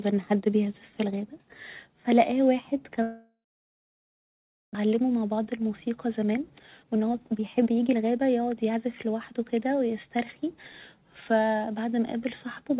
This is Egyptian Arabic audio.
ان حد بيعزف في الغابة ف لقاه واحد كان بيتعلموا مع بعض الموسيقى زمان و ان هو بيحب ييجي الغابة يقعد يعزف لوحده كده و يسترخي فبعد ما قابل صاحبه